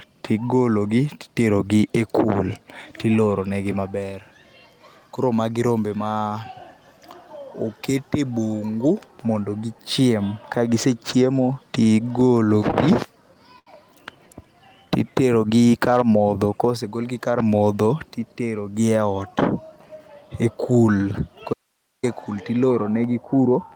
tigolo gi titerogi e kul, tiloro negi maber. Koro magi rombe ma oketi e bungu mondo gichiem. Ka gise chiemo tigologi, titerogi kar modho kosegol gi kar modho to iterogi eot, ekul. ekul tiloro negi kuro